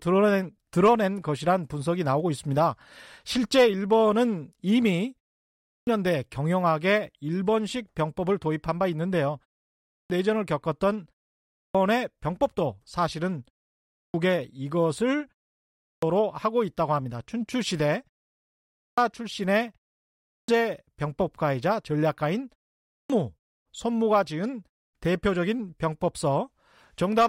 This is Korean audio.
드러낸, 드러낸 것이란 분석이 나오고 있습니다. 실제 일본은 이미 60년대 경영학에 일본식 병법을 도입한 바 있는데요. 내전을 겪었던 일본의 병법도 사실은 중국의 이것을 기초로 하고 있다고 합니다. 춘추시대 출신의 천재 병법가이자 전략가인 손무, 손무가 지은 대표적인 병법서 정답을